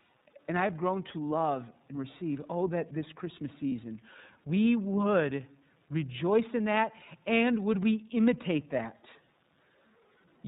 And I've grown to love and receive. Oh, that this Christmas season, we would rejoice in that, and would we imitate that?